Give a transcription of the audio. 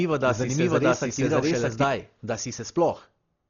Zanimivo, da si se zares aktiviral šele zdaj, da si se sploh!